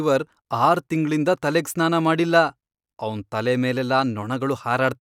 driver ಆರ್ ತಿಂಗ್ಳಿಂದ ತಲೆಗ್ ಸ್ನಾನ ಮಾಡಿಲ್ಲ, ಅವ್ನ್ ತಲೆ ಮೇಲೆಲ್ಲ ನೊಣಗಳು ಹಾರಾಡ್ತಾ